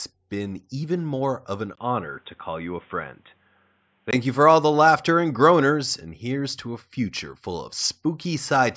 been even more of an honor to call you a friend. Thank you for all the laughter and groaners, and here's to a future full of spooky side